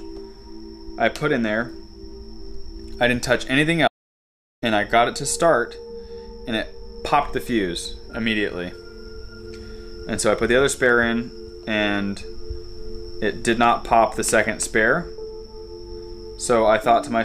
I put in there. I didn't touch anything and I got it to start, and it popped the fuse immediately. And so I put the other spare in, and it did not pop the second spare. So I thought to